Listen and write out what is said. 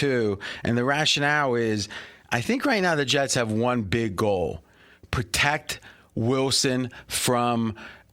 too, and the rationale is I think right now the Jets have one big goal: protect Wilson from